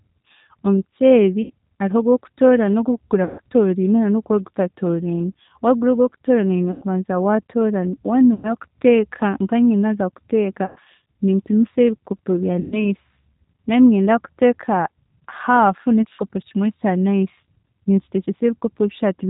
Omuceeri hariho ogw'okutoorana ogu okugura gutooriine n'ogu okugura gutatooriine, waagura ogw'okutoorana oine kubanza waatoorana. Waanoyenda kuteeka, nkaanye naaza kuteeka, nimpimisa ebikopo bya nice. Naaniinyenda kuteeka half n'ekikopo kimwe kya nice, ninkiteekyesa ebikopo bishatu